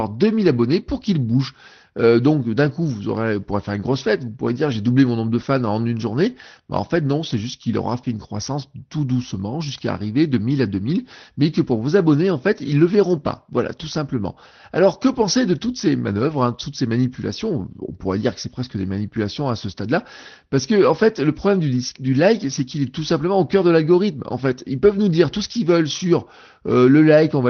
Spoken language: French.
2000 abonnés pour qu'ils bougent. Euh, donc d'un coup, vous, aurez, pourrez faire une grosse fête, vous pourrez dire j'ai doublé mon nombre de fans en une journée. Bah, en fait non, c'est juste qu'il aura fait une croissance tout doucement jusqu'à arriver de 1000 à 2000, mais que pour vous abonner en fait, ils le verront pas. Voilà, tout simplement. Alors que penser de toutes ces manœuvres, hein, toutes ces manipulations On pourrait dire que c'est presque des manipulations à ce stade-là, parce que en fait, le problème du, du like, c'est qu'il est tout simplement au cœur de l'algorithme. En fait, ils peuvent nous dire tout ce qu'ils veulent sur euh, le like, on va